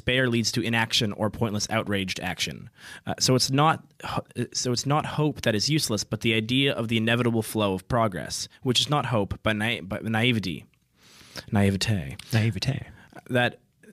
despair leads to inaction or pointless outraged action. Uh, so it's not so it's not hope that is useless, but the idea of the inevitable flow of progress, which is not hope but, na- but naivety, naivete, naivete. That